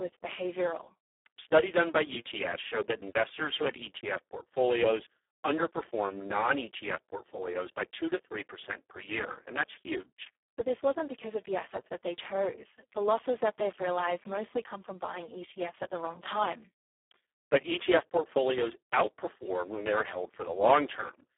was behavioral. A study done by UTS showed that investors who had ETF portfolios underperform non ETF portfolios by 2 to 3% per year, and that's huge. But this wasn't because of the assets that they chose. The losses that they've realized mostly come from buying ETFs at the wrong time. But ETF portfolios outperform when they're held for the long term.